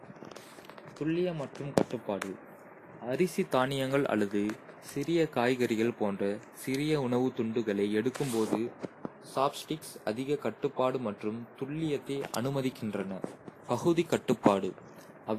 துல்லியம் மற்றும் கட்டுப்பாடு அரிசி தானியங்கள் அல்லது சிறிய காய்கறிகள் போன்ற சிறிய உணவுத் துண்டுகளை எடுக்கும்போது சாப்ஸ்டிக்ஸ் அதிக கட்டுப்பாடு மற்றும் துல்லியத்தை அனுமதிக்கின்றன. பகுதி கட்டுப்பாடு